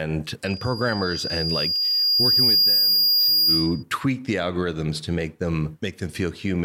and programmers and like working with them and to tweak the algorithms to make them make them feel human